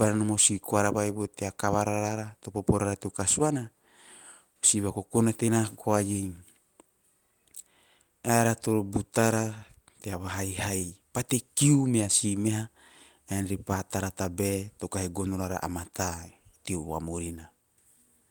vahabanom a sikoara vai tea kavara rara to popo rara teo kasuana. O vakokona tena koai eara toro butara tea vahaihai tea kiu mea si meha ean re pa tara a tabae to kahi gono vara a mata teo vamurina,